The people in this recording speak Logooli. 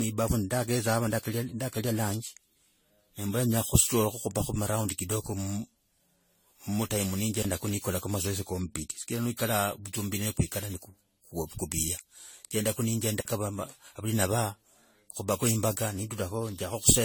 mwibafu, ndakesava, ndakalya lunch ne mbola nenya kustrola kugubago maround kidogo mutime nenjendako nekolako mazoezi ko mumbiti chigira niwikalaa mumbiti nikuikala ne guviya, njendako nenjendako valina vaha. Kubako imbakha nendulakho ndzakho